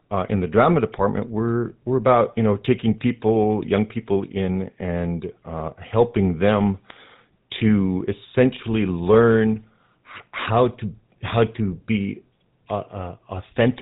Uh, in the drama department, we're we're about you know taking people, young people in, and uh, helping them to essentially learn how to how to be uh, uh authentically